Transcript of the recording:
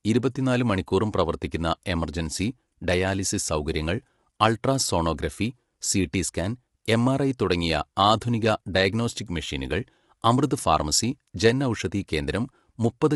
ഇരുപത്തിനാല് മണിക്കൂറും പ്രവർത്തിക്കുന്ന എമർജൻസി, ഡയാലിസിസ് സൗകര്യങ്ങൾ, അൾട്രാസോണോഗ്രഫി, സിടി സ്കാൻ, എംആർഐ തുടങ്ങിയ ആധുനിക ഡയഗ്നോസ്റ്റിക് മെഷീനുകൾ, അമൃത് ഫാർമസി, ജൻ ഔഷധി കേന്ദ്രം, മുപ്പത്